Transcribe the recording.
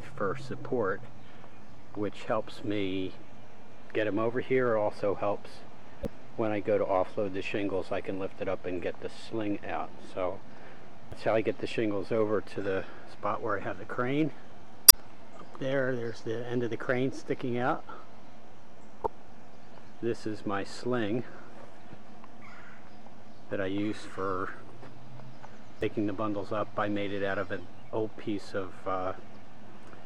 for support, which helps me get them over here also helps when I go to offload the shingles I can lift it up and get the sling out so that's how I get the shingles over to the spot where I have the crane up there there's the end of the crane sticking out this is my sling that I use for taking the bundles up I made it out of an old piece of uh,